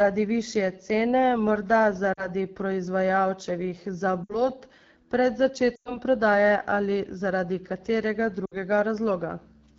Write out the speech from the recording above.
zaradi višje cene, morda zaradi proizvajalčevih zablod pred začetkom prodaje ali zaradi katerega drugega razloga.